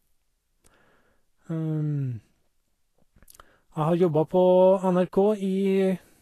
Jeg har jobba på NRK i